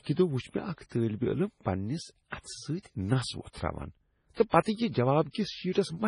اکہ دۄہ وٗچھ مے٘ اكھ طٲلب علم پننس اتھٕ سۭتۍ نس وۄتھراوان تہٕ پتہٕ یہِ جواب کس شیٹس